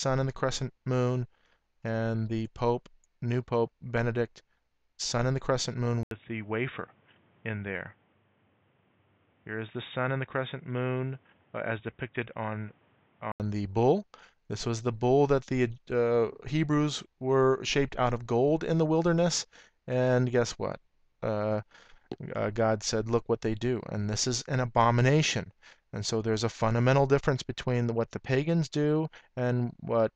sun and the crescent moon, and the Pope, new Pope Benedict, sun and the crescent moon with the wafer in there. Here is the sun and the crescent moon uh, as depicted on on the bull. This was the bull that the uh, Hebrews were shaped out of gold in the wilderness, and guess what? Uh, uh God said, "Look what they do," and this is an abomination. And so there's a fundamental difference between what the pagans do and what